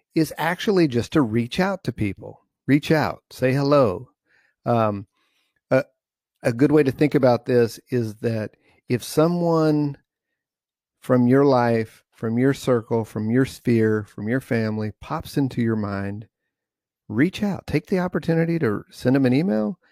is actually just to reach out to people, reach out, say hello. Um, a, a good way to think about this is that if someone from your life, from your circle, from your sphere, from your family pops into your mind, reach out. Take the opportunity to send them an email,